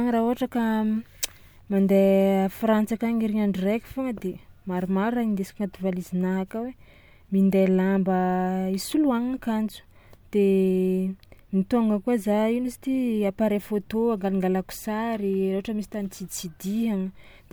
raha ôhatra ka mandeha a Frantsy akagny herignandro raiky foagna de maromaro raha indesiko anaty valizinahy akao e, minday lamba isoloagna akanjo de mitôgna koa za ino izy ty appareil photo angalangalako sary raha ohatra misy tany tsiditsidihagna de